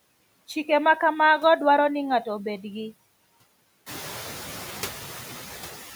Chike ma kamago dwaro ni ng'ato obed gi